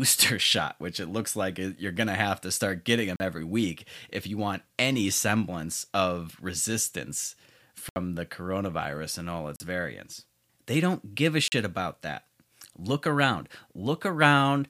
booster shot which it looks like you're going to have to start getting them every week if you want any semblance of resistance from the coronavirus and all its variants they don't give a shit about that look around look around